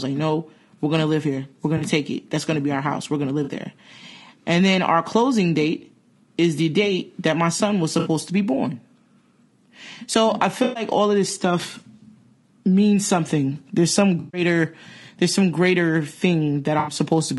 like, no, we're gonna live here. We're gonna take it. That's gonna be our house. We're gonna live there. And then our closing date is the date that my son was supposed to be born. So I feel like all of this stuff means something. There's some greater there's some greater thing that supposed to